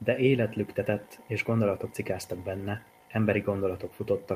De élet lüktetett, és gondolatok cikáztak benne: emberi gondolatok futottak